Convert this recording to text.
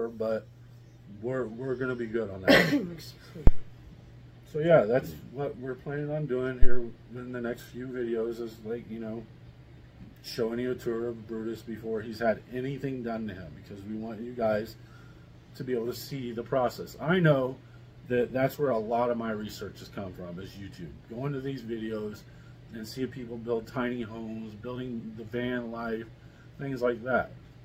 but we're we're gonna be good on that. so yeah, that's what we're planning on doing here in the next few videos is like, you know, showing you a tour of Brutus before he's had anything done to him because we want you guys to be able to see the process. I know that that's where a lot of my research has come from is YouTube. Going to these videos and seeing people build tiny homes, building the van life, things like that.